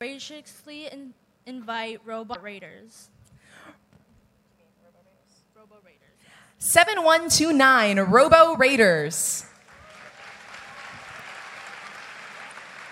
graciously invite Robot Raiders. Robo Raiders. 7129 Robo Raiders.